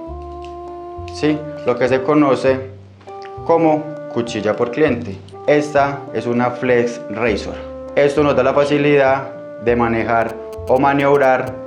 lo que se conoce como cuchilla por cliente. Esta es una Flex Razor. Esto nos da la facilidad de manejar o maniobrar